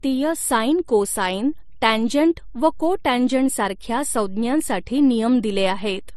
Sine cosine tangent व cotangent सारख्या संज्ञांसाठी नियम दिले आहेत.